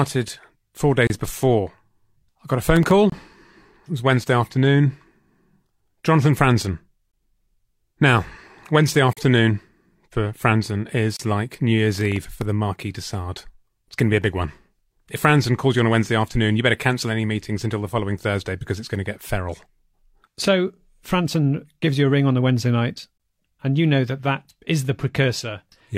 started four days before. I got a phone call. It was Wednesday afternoon. Jonathan Franzen. Now, Wednesday afternoon for Franzen is like New Year's Eve for the Marquis de Sade. It's going to be a big one. If Franzen calls you on a Wednesday afternoon, you better cancel any meetings until the following Thursday because it's going to get feral. So Franzen gives you a ring on the Wednesday night, and you know that that is the precursor yeah.